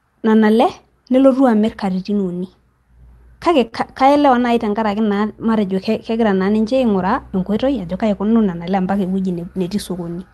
niche amir aitobiraki,